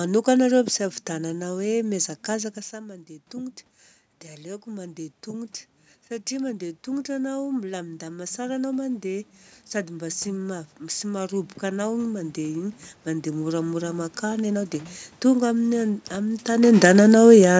manokana arô ampisafidianana hoe mihazakazaka sa mandeha tongotra dia aleoko mandeha tongotra. Satria mandeha tongotra anao milamindamina tsara anao mandeha, sady mba tsy ma- tsy maharobika anao igny mandeha igny. Mandeha moramora makany anao dia tonga amin'ny tany andehananao ihany.